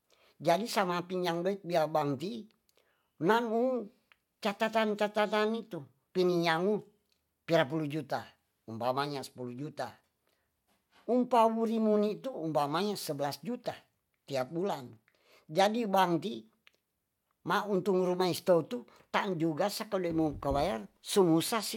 jadi sama pinjam doid bia bang ti' nang'u cacacan- nu'tu pinu ya'mu piarapuluh juta umpamanya spuluh juta umpamuriwudi'tu umpanya seblas juta tiap bulan jadi bangti ma'untung rumae stotu tan juga sakodowi mokabayar su'sa